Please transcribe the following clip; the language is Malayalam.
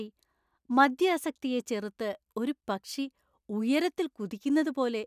മദ്യാസക്തിയെ ചെറുത്ത് ഒരു പക്ഷി ഉയരത്തിൽ കുതിക്കുന്നതുപോലെ